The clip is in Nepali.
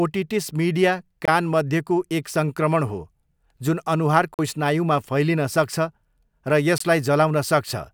ओटिटिस मिडिया कान मध्यको एक सङ्क्रमण हो, जुन अनुहारको स्नायुमा फैलिन सक्छ र यसलाई जलाउन सक्छ,